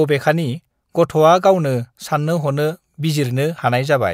बबेखानि गथआ गावनो सान्नो हनो बिजिरनो हानाय जाबाय